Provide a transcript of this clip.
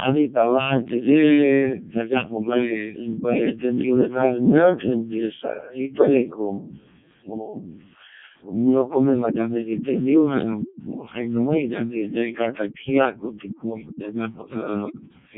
anita oajaete yeeee yayapo mbae tembiu reta ƚvƚakƚ rupi esa ipuereko guƚrokomegüa yandegui tembiu jaeramoko jaeñomai yande yaeka kia kotƚko yayapota